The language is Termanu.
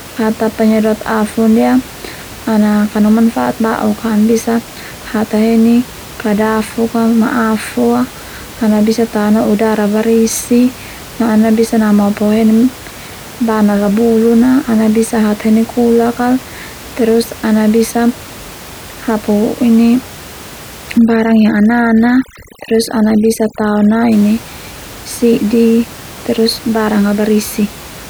Hata penyedot afu ndia ana kanu manfaat ba'uk a ana bisa hata heni kadafuk a ma afu a, ana bisa tao na udara barisi ma ana bisa namopo heni bana la bulun a ana bisa hata heni kulak al terus ana bisa hapu barang yang anana terus ana bisa t ao na si'di terus barang al barisi.